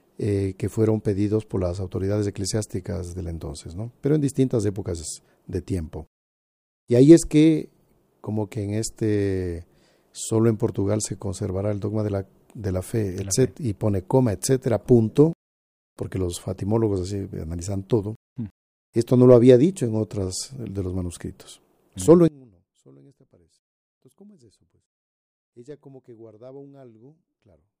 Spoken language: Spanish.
eh, que fueron pedidos por las autoridades eclesiásticas del entonces, ¿no? pero en distintas épocas de tiempo. Y ahí es que, como que en este, solo en Portugal se conservará el dogma de la, de la fe, y pone coma, etcétera, punto, porque los fatimólogos así analizan todo. Hmm. Esto no lo había dicho en otras de los manuscritos, hmm. solo